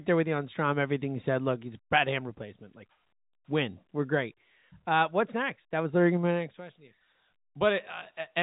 there with you on strahm everything you said look he's brad hand replacement like win we're great uh, what's next that was literally my next question to you but it, uh, and